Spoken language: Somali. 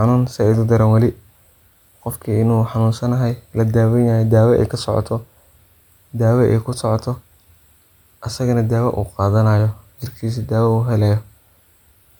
xanuun saaid udaran weli qofki inu xanuunsanahay ladaaweynayo daawa ay kusoocoto asagana daawa uu qadanayo jirkiisa uu daawa uhelaayo.